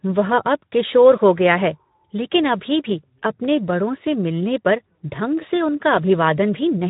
वह अब किशोर हो गया है, लेकिन अभी भी अपने बड़ों से मिलने पर ढंग से उनका अभिवादन भी नहीं